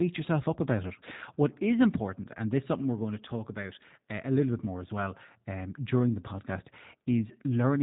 beat yourself up about it. What is important, and this is something we're going to talk about uh, a little bit more as well um, during the podcast, is learning